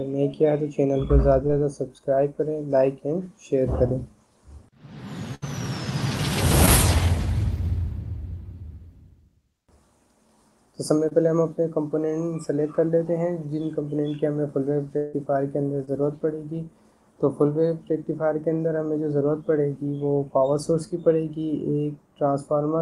नहीं किया है तो चैनल को ज़्यादा से ज़्यादा सब्सक्राइब करें लाइक एंड शेयर करें तो सबसे पहले हम अपने कंपोनेंट सेलेक्ट कर लेते हैं जिन कंपोनेंट की हमें फुल वेव रेक्टिफायर के अंदर ज़रूरत पड़ेगी तो फुल वेव रेक्टिफायर के अंदर हमें जो ज़रूरत पड़ेगी वो पावर सोर्स की पड़ेगी एक ट्रांसफार्मर